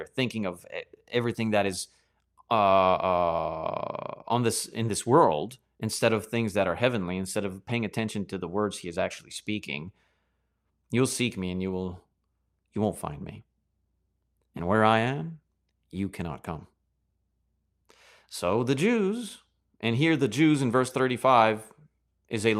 thinking of everything that is uh, uh, on this in this world instead of things that are heavenly, instead of paying attention to the words he is actually speaking. You'll seek me and you will you won't find me. And where I am, you cannot come. So the Jews, and here the Jews in verse 35 is a